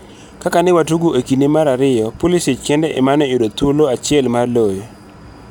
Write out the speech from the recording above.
Kaka ne watugo e kinde mar ariyo, Pulisic kende ema ne oyudo thuolo achiel mar loyo.